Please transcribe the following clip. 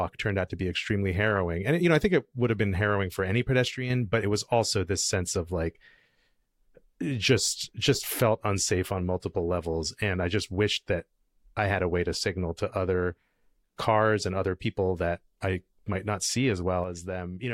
walk turned out to be extremely harrowing, and you know I think it would have been harrowing for any pedestrian, but it was also this sense of like just just felt unsafe on multiple levels, and I just wished that I had a way to signal to other cars and other people that I might not see as well as them, you know,